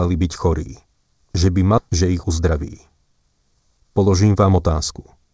byť chorí, že by mali že ich uzdraví. Položím vám otázku.